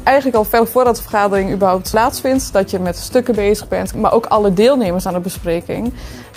eigenlijk al ver voordat de vergadering überhaupt plaatsvindt, dat je met stukken bezig bent, maar ook alle deelnemers aan de bespreking